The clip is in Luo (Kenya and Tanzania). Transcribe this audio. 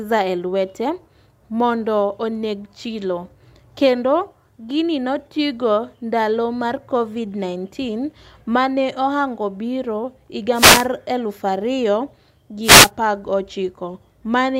e lwete mondo oneg chilo. Kendo gini notigo ndalo mar covid-nineteen mane oango biro higa mar elufa riyo gi apa gochiko